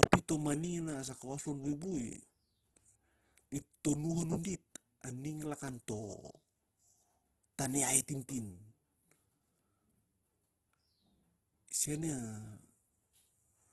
Api toh mani na sai kawas lon buibui toh nun anun dit- aning lakan toh iaihi tingin. Isen